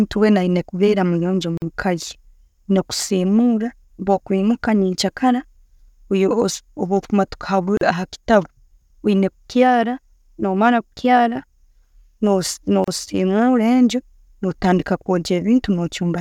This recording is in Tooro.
muntu wena ayina kuba munyonjo mweka ye. Oyina kusimura bwo kwimuka nyenkyakara, obwokumatuka hakitabu, oyina kyara, no mara kyara, no simura enju, notandika kwogya ebintu, no chumba